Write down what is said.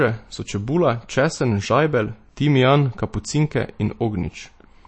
so čebula, česen, žajbelj, timijan, kapucinke in ognjič.